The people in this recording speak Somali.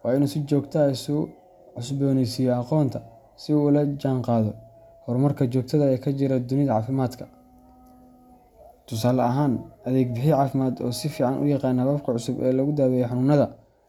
waa inuu si joogto ah isugu cusbooneysiiyo aqoonta, si uu ula jaanqaado horumarka joogtada ah ee ka jira dunida caafimaadka. Tusaale ahaan, adeeg bixiye caafimaad oo si fiican u yaqaanna hababka cusub ee lagu daweeyo xanuunada